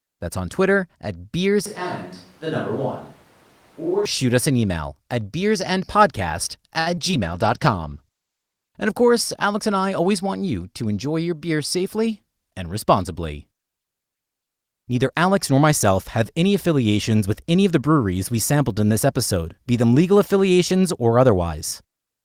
That's on Twitter at Beers and the number one. Or shoot us an email at beersandpodcast at gmail.com. And of course, Alex and I always want you to enjoy your beer safely and responsibly. Neither Alex nor myself have any affiliations with any of the breweries we sampled in this episode, be them legal affiliations or otherwise.